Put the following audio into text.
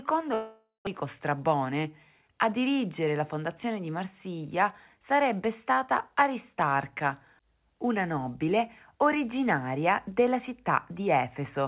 Secondo storico Strabone, a dirigere la fondazione di Marsiglia sarebbe stata Aristarca, una nobile originaria della città di Efeso,